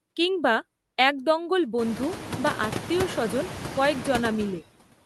কিংবা এক দঙ্গল বন্ধু বা আত্মীয়স্বজন কয়েকজনা মিলে